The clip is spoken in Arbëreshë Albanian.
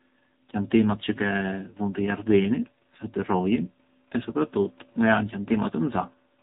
qantimat çë ke vunë te jardini sa të rrojën, e soprattuttu, na janë qantima të mdha